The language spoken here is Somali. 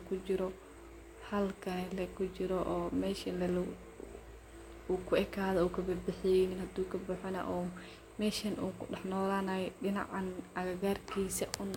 kujiro halkani lee kujiro oo mesha kuu ekadho oo kakabexaynin haduu kabaxano o meshan u kudaxnolanayo dinacan agagarkisa